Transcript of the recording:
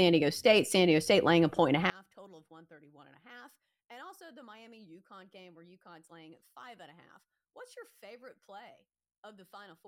Diego State, San Diego State laying a point and a half, total of 131 and a half, and also the Miami UConn game where UConn's laying five and a half. What's your favorite play of the final